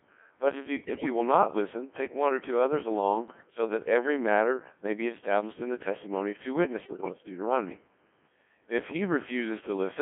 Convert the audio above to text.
But if you, if you will not listen, take one or two others along, so that every matter may be established in the testimony of two witnesses. That's Deuteronomy. If he refuses to listen,